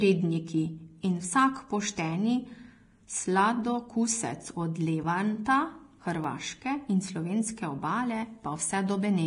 predniki in vsak pošteni sladokusec od Levanta, hrvaške in slovenske obale pa vse do